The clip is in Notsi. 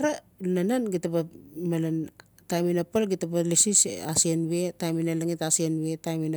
mara nanan gita ba xap malen taim ina pal gita ba lasi asen we taim ina laxit asen we taim ina